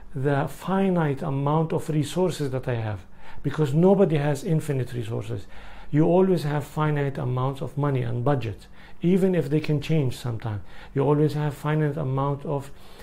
the finite amount of resources that I have because nobody has infinite resources. You always have finite amounts of money and budget, even if they can change sometimes. You always have finite amount of